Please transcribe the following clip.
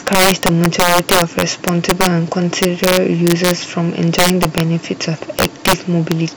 discourage the majority of responsible and considerate users from enjoying the benefits of active mobility